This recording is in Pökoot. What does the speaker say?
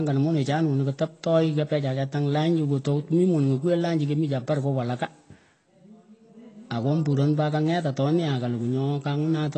panganan monechan wanah kataptoy kepechah ketang luchi kutok min monunguh kwiah lunchi kemichah par ngoh walaka akomburan pat kanget atonih akalukuh nyoh kangunah